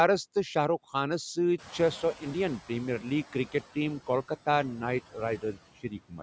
تہٕ شاہ رخ خانَس سۭتۍ چھِ سۄ Indian Premier League cricket team Kolkata Knight رائیڈرٕچ شریک